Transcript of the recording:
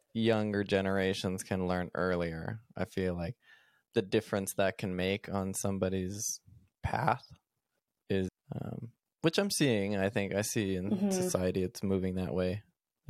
younger generations can learn earlier. I feel like the difference that can make on somebody's path is Um, which I'm seeing, I think I see in mm-hmm. society it's moving that way